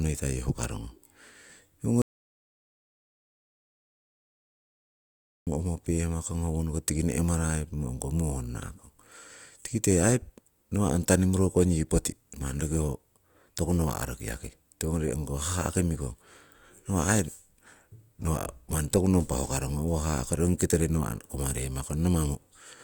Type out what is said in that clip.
noita hukarongong. Tiwongori uhumo pehmakong ongo howonoko, tiki ne'marayu pimo ong ko muu honna'kong, tikite aii nawa' ong tanimorokong yii poti manni ho toku nawa' roki yaki. Tiwongori ong koh haha'ki mikong, nawa' toku nompa hukarungong owo haha'kori ongi kitori nawa' kumaremakong namamo